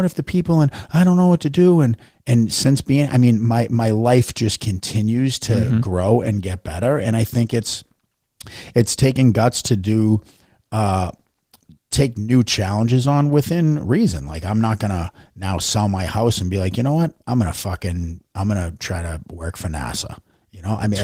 if the people and I don't know what to do and and since being I mean my my life just continues to mm-hmm. grow and get better and I think it's it's taking guts to do uh take new challenges on within reason. Like I'm not gonna now sell my house and be like, you know what? I'm gonna fucking I'm gonna try to work for NASA. You know, I mean,